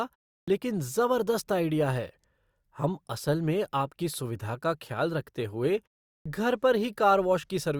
लेकिन ज़बरदस्त आइडिया है! हम असल में आपकी सुविधा का ख्याल रखते हुए घर पर ही कार वॉश की सर्विस